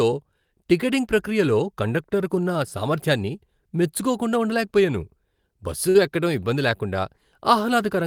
Ticketing ప్రక్రియలో కండక్టర్కున్న సామర్థ్యాన్ని మెచ్చుకోకుండా ఉండలేకపోయాను. బస్సు ఎక్కడం ఇబ్బంది లేకుండా, ఆహ్లాదకరంగా